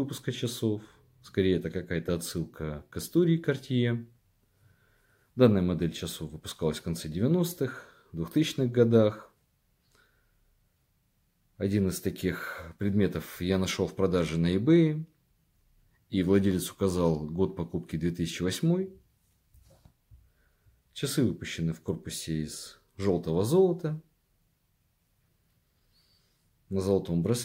выпуска часов, скорее это какая-то отсылка к истории Cartier. Данная модель часов выпускалась в конце 90-х, 2000-х годах. Один из таких предметов я нашел в продаже на eBay. И владелец указал год покупки 2008. Часы выпущены в корпусе из желтого золота. На золотом